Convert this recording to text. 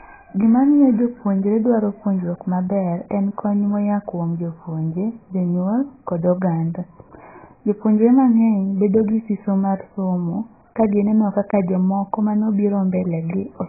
Gima miyo jopuonjre dwaro puonjruok maber en kony moya kuom jopuonje, jonyuol kod oganda. Jopuonjre mang'eny bedo gi siso mar somo kagineno kaka jomoko manobiro mbelegi